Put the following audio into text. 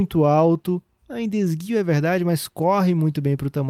alto, ainda esguio é verdade, mas corre muito bem para o tamanho